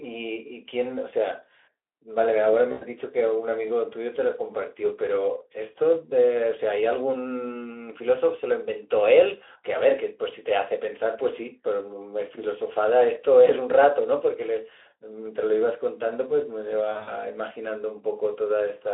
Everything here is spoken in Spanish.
y, y quién, o sea... Vale, ahora me dicho que un amigo tuyo te lo compartió, pero esto de, o sea, ¿hay algún filósofo se lo inventó él? Que a ver, que pues si te hace pensar, pues sí, pero me filosofada esto es un rato, ¿no? Porque le, mientras lo ibas contando, pues me iba imaginando un poco toda